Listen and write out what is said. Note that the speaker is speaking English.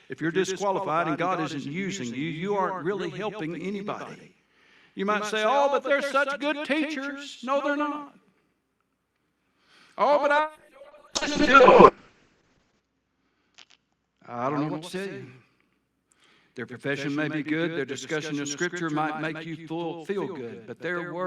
if you're disqualified and God isn't using you, you aren't really helping anybody. You might say, Oh, but they're such good teachers. No, they're not. Oh, but I enjoy listening to them. I don't know what to tell you. Their profession may be good, their discussion of Scripture might make you feel, feel good, but their